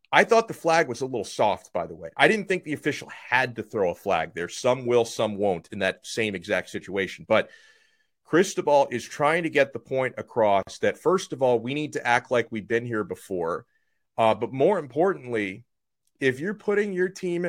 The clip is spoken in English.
I thought the flag was a little soft, by the way. I didn't think the official had to throw a flag there. Some will, some won't in that same exact situation. But Cristobal is trying to get the point across that, first of all, we need to act like we've been here before. Uh, but more importantly, if you're putting your team